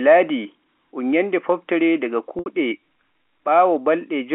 Laadi, un yannde foftere daga kuuɗe, ɓaawo balɗe